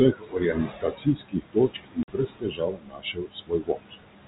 vseh orientacijskih točk in brez težav našel svoj vod.